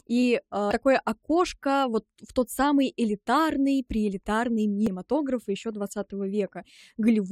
И это такое окошко вот в тот самый элитарный, приэлитарный мир кинематографа еще 20 века, голливудский